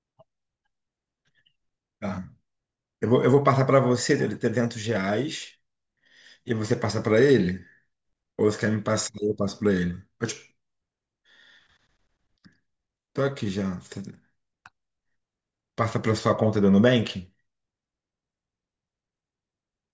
Tá. Eu vou, eu vou passar para você, ele 300 reais, e você passa para ele? Ou você quer me passar e eu passo para ele? Eu te- tô aqui já. Você Passa para sua conta do Nubank?